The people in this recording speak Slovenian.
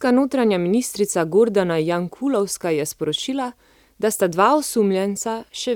notranja ministrica Gordana Jankulovska je sporočila, da sta dva osumljenca še